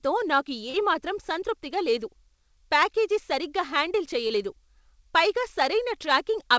నాకు ఏమాత్రం సంతృప్తిగా లేదు. ప్యాకేజీ సరిగ్గా హ్యాండిల్ చెయ్యలేదు, పైగా సరైన ట్రాకింగ్